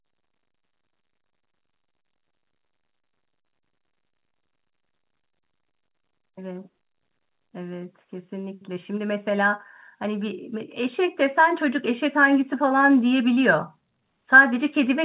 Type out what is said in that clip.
Evet, evet kesinlikle. Şimdi mesela hani bir eşek desen çocuk eşek hangisi falan diyebiliyor. Sadece kedi ve